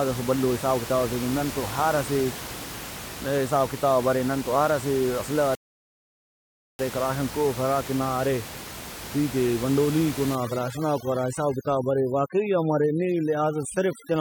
اسو بھلو حساب کتابسے ٹی اُن ننتو ہر اسہ حساب کتاب ارے ننتو ہر اسہ اسلحہ ارے کلاشنکوف ہراکہ نا ارے ٹھیکے ون ڈولیکو نا کلاشناکو ہرا حساب کتاب ارے واقعی ہم ارے نی لہٰذا صرف تینا